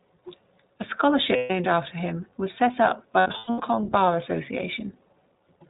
A scholarship named after him was set up by the Hong Kong Bar Association.